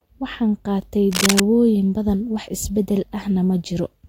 Waxaan qaatay dawooyin badan, wax isbedel ahna ma jiro